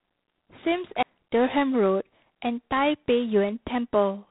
Sims Durham Road and Tai Pei Yuen Temple